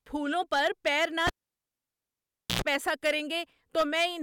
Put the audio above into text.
پھولوں پر پیر نہ آپ ایسا کریں گے تو میں